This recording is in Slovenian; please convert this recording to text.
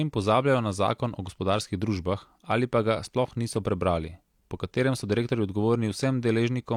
tem pozabljajo na zakon o gospodarskih družbah, ali pa ga sploh niso prebrali, po katerem so direktorji odgovorni vsem deležnikom